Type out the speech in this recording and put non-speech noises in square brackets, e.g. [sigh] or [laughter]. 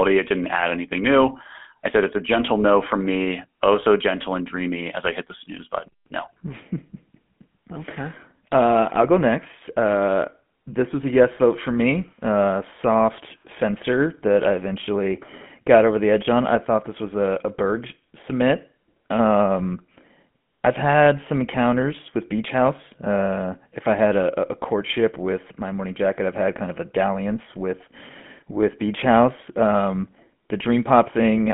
It didn't add anything new. I said it's a gentle no from me, oh so gentle and dreamy as I hit the snooze button. No. [laughs] okay. Uh, I'll go next. Uh, this was a yes vote for me. A soft fencer that I eventually got over the edge on. I thought this was a, a Berg submit. Um, I've had some encounters with Beach House. Uh, if I had a, a, courtship with my morning jacket, I've had kind of a dalliance with with Beach House. Um, the dream pop thing.